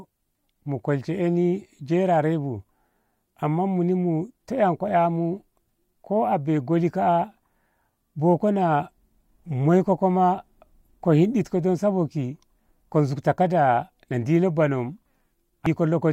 mu kolshe eni jerare bu amma muni mu toƙanko ƙamu ko a bei goli ka. a boko na moiko koi ko hinɗikko don sabok ko zukta kada na dino banoh a iko logdi